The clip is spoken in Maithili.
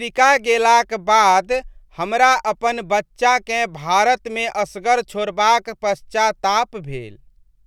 अमेरिका गेलाक बाद हमरा अपन बच्चाकेँ भारतमे असगर छोड़बाक पश्चाताप भेल।